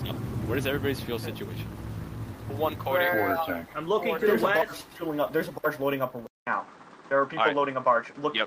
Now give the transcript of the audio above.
up. What is everybody's fuel situation? One quarter. Um, I'm looking quarter. to the west. Filling up. There's a barge loading up right now. There are people right. loading a barge. Look, yep, look. Go